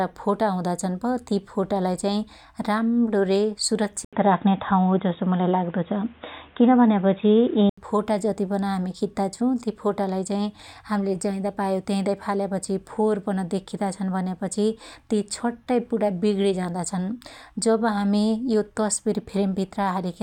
फोटा हुदा छन प ति फोटालाई चाहि राम्रो रे सुरक्षीत राख्न्या ठाँउ हो जसो मुलाई लाग्दो छ । किन भन्यापछि यि फोटा जतिपन हामि खित्ता छु ति फोटालाई चाहि हाम्ले जाइदापायो त्याईदा फाल्यापछि फोहोर पन द्ख्खीदा छन भन्यापछि ति छट्टाइ पुणा बिग्णीजादा छन । जब हामि यो तष्बिर फ्रेम भित्र हालिखेर